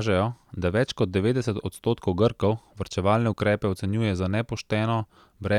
kažejo, da več kot devetdeset odstotkov Grkov varčevalne ukrepe ocenjuje za nepošteno